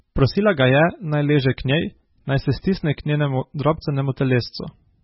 Prosila ga je, naj leže k njej, naj se stisne k njenemu drobcenemu telescu.